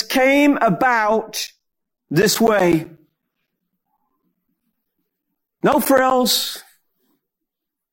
came about this way. No frills.